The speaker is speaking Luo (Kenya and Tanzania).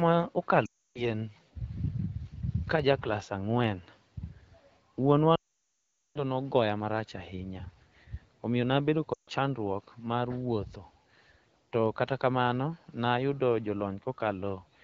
maokalo chien, kajaklas ang'wen wuonwa nogoya marach ahinya. Omiyo nabedo kod chandruok mar wuotho to kata kamano nayudo jolony kokalo